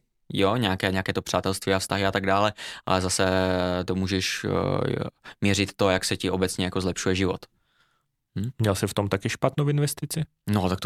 jo, nějaké, nějaké to přátelství a vztahy a tak dále, ale zase to můžeš eh, měřit to, jak se ti obecně jako zlepšuje život. Hm? Měl jsi v tom taky špatnou investici? No, tak to